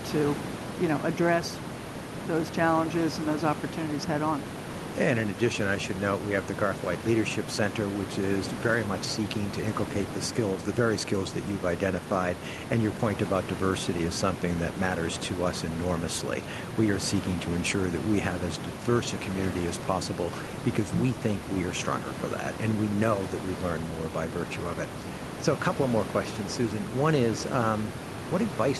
to, you know, address those challenges and those opportunities head on. And in addition, I should note we have the Garthwait Leadership Center, which is very much seeking to inculcate the skills, the very skills that you've identified. And your point about diversity is something that matters to us enormously. We are seeking to ensure that we have as diverse a community as possible because we think we are stronger for that. And we know that we learn more by virtue of it. So, a couple more questions, Susan. One is um, what advice